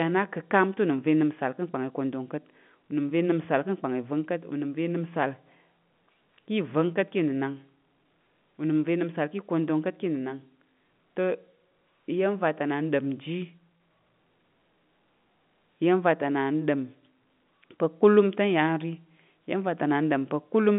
ya na kəkam tə unəm va inəmsal kən kpang ivong kat, unəm va inəmsal kə ivong kat kə inenand, unəm sal kə kondong kat e inənan. Te, ivəm va tana ngdom ji. ivəm vata na ngdom pa kulum tə ngya ngri. Iyəm vata na ngdom pa kulum